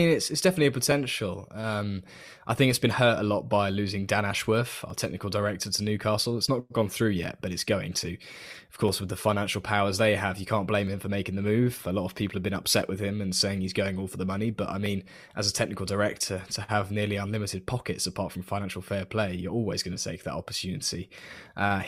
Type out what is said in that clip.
it's it's definitely a potential. Um, I think it's been hurt a lot by losing Dan Ashworth, our technical director, to Newcastle. It's not gone through yet, but it's going to. Of course, with the financial powers they have, you can't blame him for making the move. A lot of people have been upset with him and saying he's going all for the money. But I mean, as a technical director, to have nearly unlimited pockets apart from financial fair play, you're always going to take that opportunity. Uh,